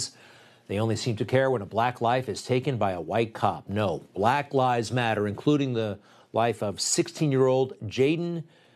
they only seem to care when a black life is taken by a white cop. No, black lives matter, including the life of 16 year old Jaden